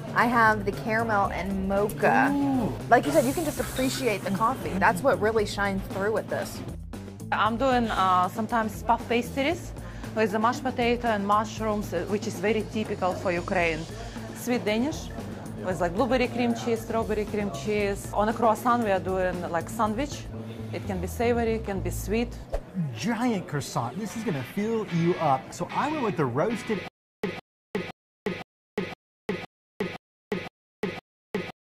I have the caramel and mocha. Ooh. Like you said, you can just appreciate the coffee. That's what really shines through with this. I'm doing uh, sometimes puff pastries with the mashed potato and mushrooms, uh, which is very typical for Ukraine. Sweet Danish, with like blueberry cream cheese, strawberry cream cheese. On a croissant, we are doing like sandwich. It can be savory, it can be sweet. Giant croissant. This is gonna fill you up. So I went with the roasted